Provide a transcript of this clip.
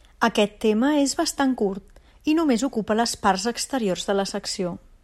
Aquest tema és bastant curt i només ocupa les parts exteriors de la secció.